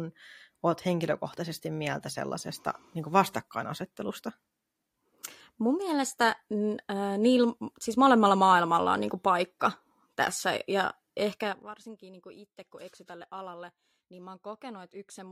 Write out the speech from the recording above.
oot henkilökohtaisesti mieltä sellaisesta niin vastakkainasettelusta? Mun mielestä äh, niil, siis molemmalla maailmalla on niinku paikka tässä ja ehkä varsinkin niinku itse kun eksy tälle alalle, niin mä oon kokenut, että yksi semmoinen